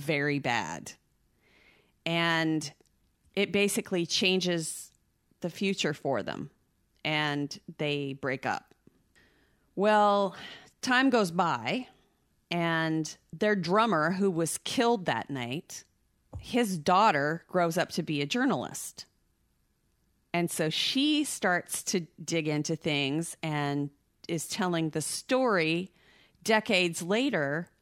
very bad. And it basically changes the future for them and they break up. Well, time goes by and their drummer who was killed that night, his daughter grows up to be a journalist. And so she starts to dig into things and is telling the story decades later